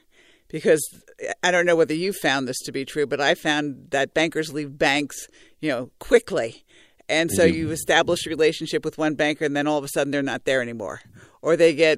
because i don't know whether you found this to be true but i found that bankers leave banks you know quickly and so mm-hmm. you establish a relationship with one banker and then all of a sudden they're not there anymore or they get